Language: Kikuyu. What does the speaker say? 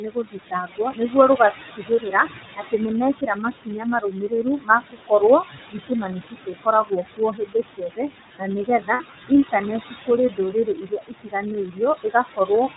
nĩgũthitangwo nĩguo rũgatigĩrĩra, atĩ nimekĩra makĩnya marũmĩrĩru magũkorwo, thitima nĩcirĩkoragwo kuo hindĩ ciothe na nĩgetha internet kurĩ ndũrĩrĩ iria itiganĩirio ĩgakorwo